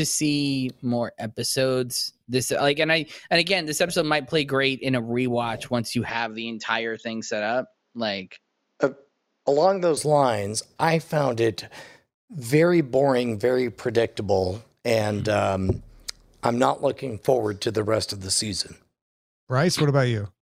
see more episodes. This like and I and again this episode might play great in a rewatch once you have the entire thing set up. Like uh, along those lines, I found it very boring, very predictable, and mm. um, I'm not looking forward to the rest of the season. Bryce, what about you?